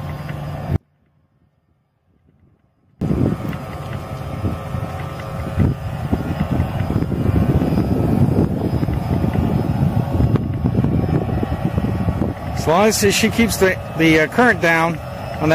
As long as she keeps the, the uh, current down on